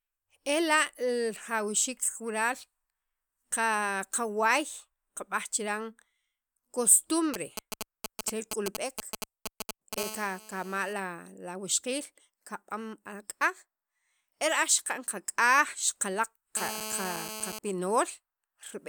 ela' rajawxiik waral qa qawaay qab'aj chiran costumbre chel k'ulb'ek e kak'ama' la wixqiil kab'an ak'aj era'aj xaqalaq' qa qapinol rib'e'